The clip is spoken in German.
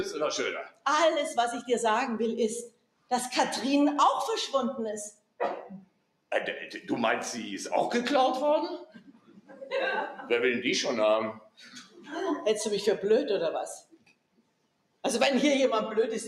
wird's immer schöner. Alles, was ich dir sagen will, ist, dass Katrin auch verschwunden ist. Äh, du meinst, sie ist auch geklaut worden? Wer will denn die schon haben? Hältst du mich für blöd oder was? Also wenn hier jemand blöd ist,